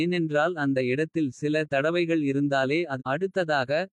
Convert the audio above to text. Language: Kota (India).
ஏனென்றால் அந்த இடத்தில். சில தடவைகள் இருந்தாலே அடுத்ததாக